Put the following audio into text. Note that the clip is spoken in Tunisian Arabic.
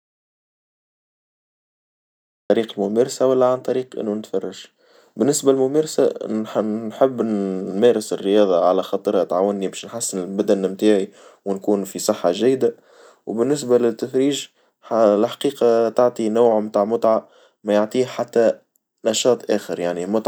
طريق ممارسة ولا عن طريق إنو نتفرج بالنسبة للممارسة نحب نمارس الرياضة على خاطرها تعاوني باش نحسن البدن متاعي، ونكون في صحة جيدة وبالنسبة للتدريج الحقيقة تعطي نوع منتاع متعة ما يعطيه حتى نشاط آخر يعني